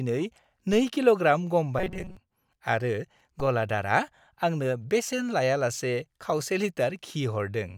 दिनै 2 किल'ग्राम गम बायदों आरो गलादारआ आंनो बेसेन लायालासे खावसे लिटार घि हरदों।